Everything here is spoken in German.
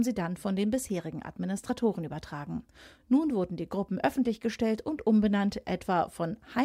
sie dann von den bisherigen Administratoren übertragen. Nun wurden die Gruppen öffentlich gestellt und umbenannt, etwa von